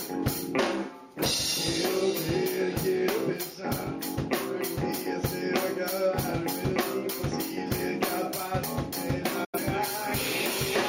Quiero creer, quiero pensar, que un día a acabar